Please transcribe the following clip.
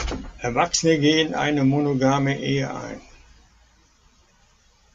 Erwachsene gehen eine monogame Ehe ein.